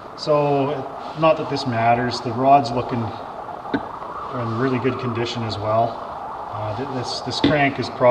So, not that this matters. The rod's looking in really good condition as well. Uh, this, this crank is